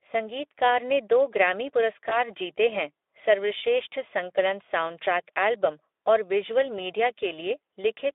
संगीतकार ने दो ग्रैमी पुरस्कार जीते हैं, सर्वश्रेष्ठ संकलन साउंडट्रैक एल्बम और विजुअल मीडिया के लिए लिखित